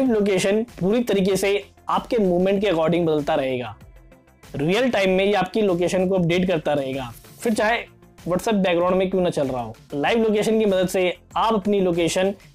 location पूरी तरीके से आपके मूवमेंट के अकॉर्डिंग बदलता रहेगा रियल टाइम में ये आपकी लोकेशन को अपडेट करता रहेगा फिर चाहे व्हाट्सएप बैकग्राउंड में क्यों ना चल रहा हो लाइव लोकेशन की मदद से आप अपनी लोकेशन